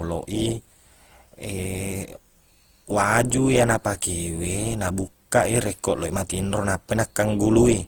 i waju iye napakewe nabukkaq i rekko lao i matinro nappai nakkanggului